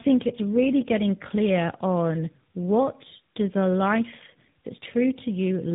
think it's really getting clear on what does a life that's true to you